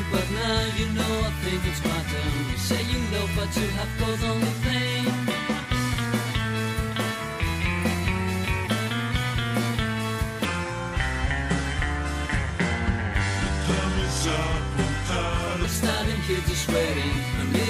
but now you know I think it's my turn. You say you love, but you have cause on the pain. The time is up, I'm tired of standing here just waiting. I need